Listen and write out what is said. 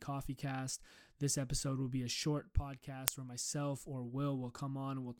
Coffee Cast. This episode will be a short podcast where myself or Will will come on and we'll